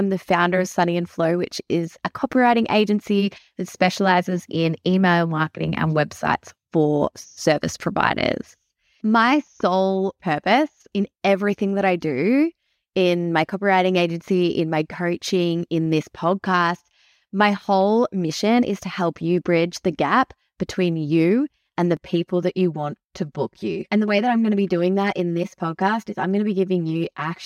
I'm the founder of Sunny and Flow, which is a copywriting agency that specializes in email marketing and websites for service providers. My sole purpose in everything that I do in my copywriting agency, in my coaching, in this podcast, my whole mission is to help you bridge the gap between you and the people that you want to book you. And the way that I'm going to be doing that in this podcast is I'm going to be giving you actionable